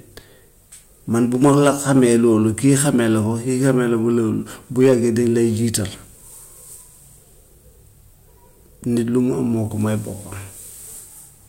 man bu ma la xamee loolu kii xamee la ko, kii xamee la ba loolu bu yàggee dañ lay jiital. Nit lu mu am moo ko may boppam.